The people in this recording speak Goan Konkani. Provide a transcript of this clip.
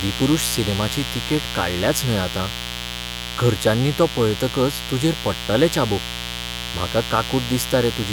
"आदिपुरुष" सिनेमाची तिकेट काडल्याच न्हय आतां. घरच्यांनी तो पळयतकच तुजेर पडटलें चाबूक. म्हाका काकूट दिसता रे तुजी